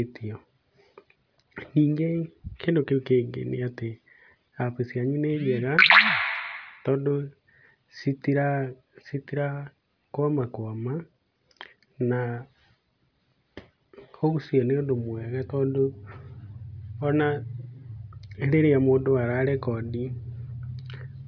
Ningĩ kĩndũ kĩngĩ nĩ atĩ App cianyu nĩ njega tondũ citirakwamakwama na ũcio nĩ ũndũ mwega tondũ ona rĩrĩa mũndũ ara rekondi